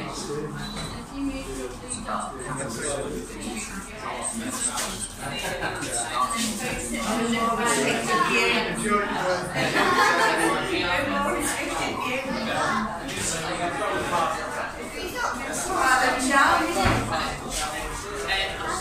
the seats So